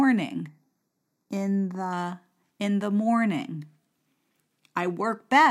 morning, in the in the morning. I work